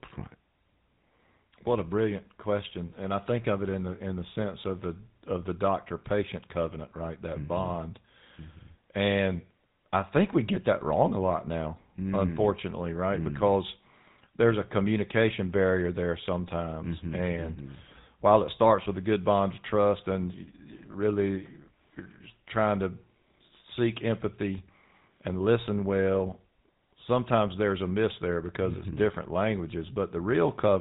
front? What a brilliant question, and I think of it in the in the sense of the of the doctor patient covenant, right? That mm-hmm. bond, mm-hmm. and I think we get that wrong a lot now, mm-hmm. unfortunately, right? Mm. Because there's a communication barrier there sometimes, mm-hmm. and mm-hmm. while it starts with a good bond of trust and really trying to seek empathy and listen well sometimes there's a miss there because it's mm-hmm. different languages but the real covenant